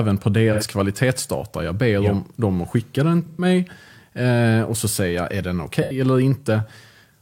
även på deras kvalitetsdata. Jag ber ja. dem att skicka den mig. Ehm, och så säger jag, är den okej eller inte?